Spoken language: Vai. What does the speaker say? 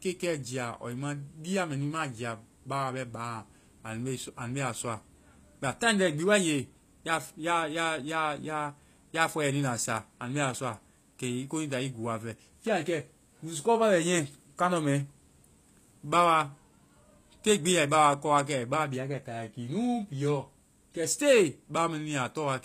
kekɛɛ jia, ɔɔ i ma lia mɛ nu jia báwaa bɛ baa, anu bee a sɔa. Bɛmãa taai lɛi gbi wae ŋge, ya-ya-ya-ya fɔe anui na saa, anu be a sɔa. kɛ i konii táa i gúu a fɛ. Kɛ a kɛ, musukɔ bɔ bɛ niiɛ kaŋdɔ mɛɛ. Báwaa! Te gbi ai báwaa kɔ wa kɛ. Ai ba bia wa kɛ ai ta a ya kii nuu piiɛɔ. Kɛ stay báwaa mɛ nu ya tɔ wa